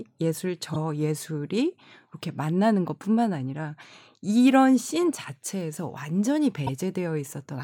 예술 저 예술이 이렇게 만나는 것뿐만 아니라 이런 씬 자체에서 완전히 배제되어 있었던